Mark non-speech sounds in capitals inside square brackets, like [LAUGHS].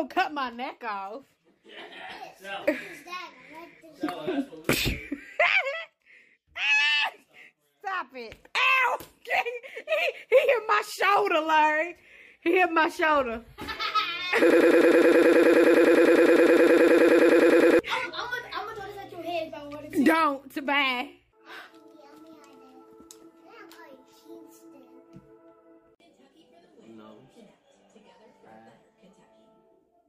don't cut my neck off. [LAUGHS] Stop it. Ow! He, he hit my shoulder, Larry. He hit my shoulder. I'm, [LAUGHS] I'm, gonna, I'm gonna throw this at your head if I to. Don't, Tobias.